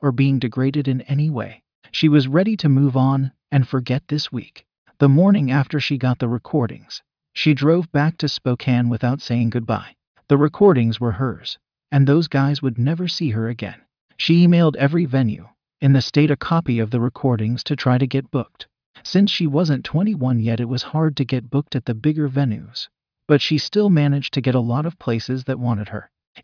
or being degraded in any way. She was ready to move on and forget this week. The morning after she got the recordings, she drove back to Spokane without saying goodbye. The recordings were hers, and those guys would never see her again. She emailed every venue in the state a copy of the recordings to try to get booked. Since she wasn't 21 yet, it was hard to get booked at the bigger venues, but she still managed to get a lot of places that wanted her.